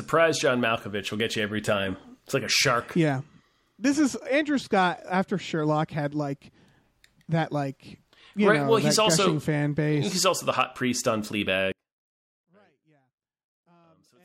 surprise John Malkovich will get you every time. It's like a shark. Yeah, this is Andrew Scott after Sherlock had like that like you right. Know, well, he's also fan base. He's also the hot priest on Fleabag.